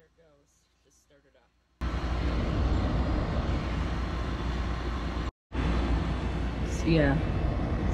it goes. Just started it up. So yeah,